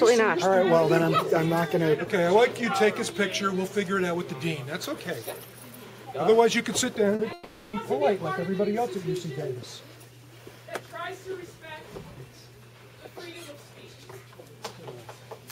not. All right, well, then I'm, I'm not going to. Okay, I like you take his picture. We'll figure it out with the dean. That's okay. Otherwise, you could sit down and attend polite like everybody else at UC Davis. That tries to respect the freedom of speech.